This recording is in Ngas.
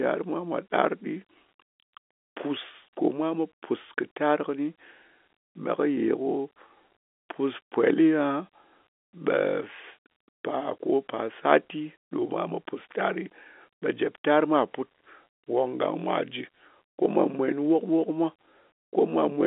ye ar mwa mwa ɗar ɗi, pus ko mwa kɨ tar kɨni ɓa kɨye ko pus pwel ɓa pa kopa sati ɗo mwa mat pus tak, tar mwa put, jep wong mwa put, wong gang mwa ji ko mwa mwen wok wok mwa, ko mwa